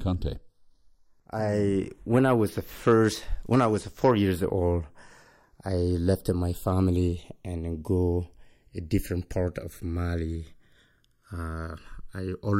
Conte. I, when I was the first, when I was four years old, I left my family and go a different part of Mali. Uh, I